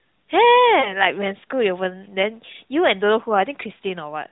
have like when school reopen then you and don't know who ah I think Christine or what